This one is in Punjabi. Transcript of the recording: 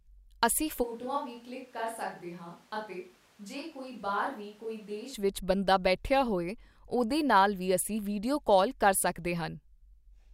ਅਸੀਂ ਫੋਟੋੇਆਂ ਵੀ ਕਲਿੱਕ ਕਰ ਸਕਦੇ ਹਾਂ ਅਤੇ ਜੇ ਕੋਈ ਬਾਹਰ ਵੀ ਕੋਈ ਦੇਸ਼ ਵਿੱਚ ਬੰਦਾ ਬੈਠਿਆ ਹੋਏ ਉਹਦੇ ਨਾਲ ਵੀ ਅਸੀਂ ਵੀਡੀਉ ਕਾਲ ਕਰ ਸਕਦੇ ਹਨ